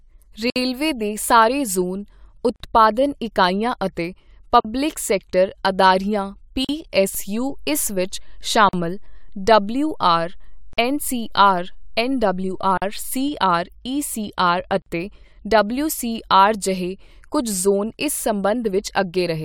railway ਦੇ ਸਾਰੇ zone, ਉਤਪਾਦਨ ਇਕਾਈਆਂ ਅਤੇ ਪਬਲਿਕ ਸੈਕਟਰ ਅਦਾਰਿਆਂ ਪੀਐੱਸਯੂ ਇਸ ਵਿੱਚ ਸ਼ਾਮਲ, WR, NCR, NWR, CR, ECR ਅਤੇ ਡਬਲਿਊਸੀਆਰ ਜਿਹੇ ਕੁਝ ਜ਼ੋਨ ਇਸ ਸਬੰਧ ਵਿੱਚ ਅੱਗੇ ਰਹੇ